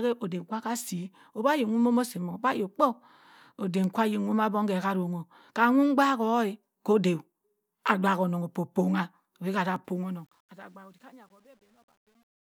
odewa hah asi obah ayi nwa mah asi mbong ho ayok kpo udim kwa ayi nwa beh hah arong kanwo mgbaak oh ko- ode agbaak onungho beh atah ponho oneng atah agbaak udik kanya beh boh abenbi